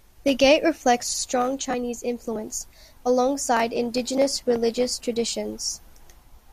The gate reflects strong Chinese influence, alongside indigenous religious traditions.